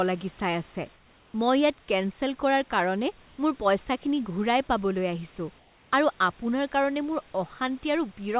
লাগি চাই আছে? মই ইয়াত কেঞ্চেল কৰাৰ কাৰণে মোৰ পইচাখিনি ঘূৰাই পাবলৈ আহিছো আৰু আপোনাৰ কাৰণে মোৰ অশান্তি আৰু